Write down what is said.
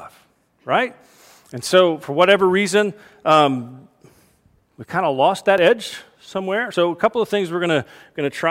right? And so, for whatever reason, um, we kind of lost that edge somewhere. So, a couple of things we're going to try